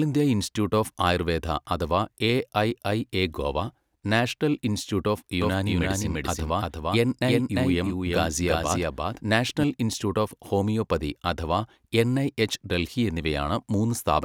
India institute of Ayurveda അഥവാ AIIA Goa, national institute of Unani medicine അഥവാ NIUM Ghaziabad, national institute of homoeopathy അഥവാ NIH Delhi എന്നിവയാണ് മൂന്ന്